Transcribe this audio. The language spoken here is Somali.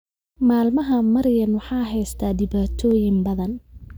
Maalmahan Maryan waxaa heystaa dhibaatooyin badan